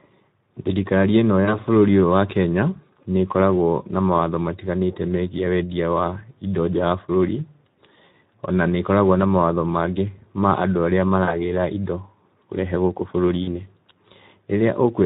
Thirikari ĩno bũrũri ũyũ wa Kenya, nĩ ĩkoragwo na mawatho matiganĩte megiĩ wendia wa indo nja wa bũrũri, ona nĩ ĩkoragwo na mawatho mangĩ ma andũ arĩa maragĩra indo kũrehe gũkũ bũrũri-inĩ, rĩrĩa